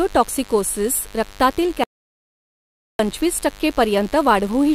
thyrotoxicosis रक्तातील पंचवीस टक्के पर्यंत वाढवूही